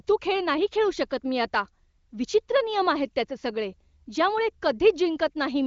खेळ नाही खेळू शकत मी आता. विचित्र नियम आहेत त्याचे सगळे, ज्यामुळे कधीच जिंकत नाही